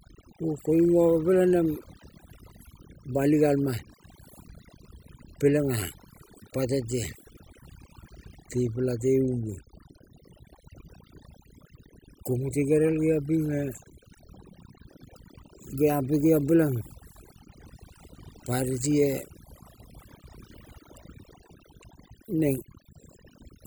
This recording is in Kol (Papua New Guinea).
koiung oma peleng neng bali galma pelenga pa tentea tepelang te umbo. To mute gere geong pinge geampe geong peleng pa eretie neng,